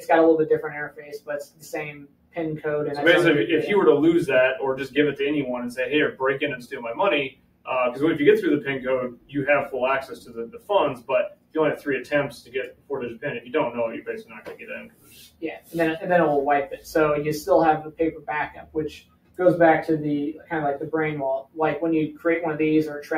got a little bit different interface, but it's the same PIN code. And so basically, if, if you were to lose that or just give it to anyone and say, hey, break in and steal my money, because uh, if you get through the PIN code, you have full access to the, the funds, but if you only have three attempts to get four-digit PIN, if you don't know it, you're basically not going to get in. yeah, and then, and then it will wipe it. So you still have the paper backup, which goes back to the kind of like the brain wallet. Like when you create one of these or a